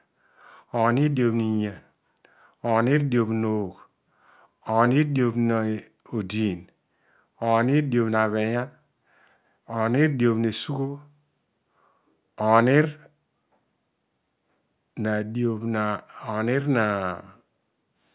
oomir diobh ninya. oomir diobh noogh. oomir diobh nodiin. oomir diobh nodual. oomir diobh nabhinya. oomir diobh nesugho. oonir